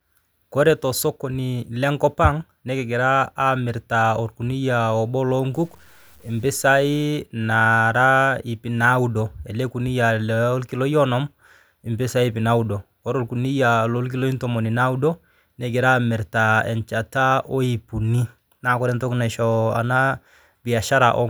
Ore tosokoni le nkopang' nikigira aamirita olkuniya lobo loo nkuk te mpisai naara ip naudo, ale lkuniya loo lkiloi onom, mpisai iip naudo. Ore lkuniya loo lkiloi ntomonu naudo kigira aamirta enchata oip uni, naa kore ntoki naisoo ana mbiashara